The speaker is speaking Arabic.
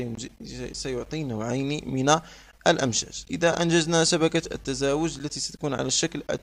سيعطي نوعين من الامشاج اذا انجزنا شبكة التزاوج التي ستكون على الشكل